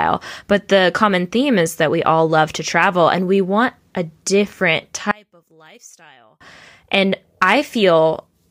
while. But the common theme is that we all love to travel and we want a different type of lifestyle. And I feel